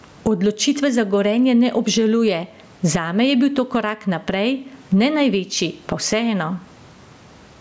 Odločitve za Gorenje ne obžaluje: 'Zame je bil to korak naprej, ne največji, pa vseeno.